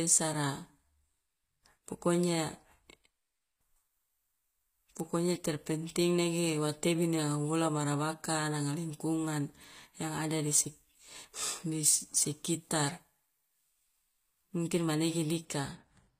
susesara, pokonya pokonya terpenting nege wa tebini na wola ma rabaka, nanga lingkungan, yang ada disekit disekitar, mungkin manege dika.